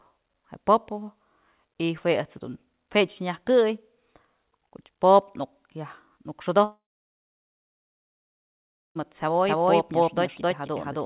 je'e po'opë y juëch nyajkëy kuch po'op nuk xëdojpë mëdë cebolla po'op nya xodotyë y jadun je'e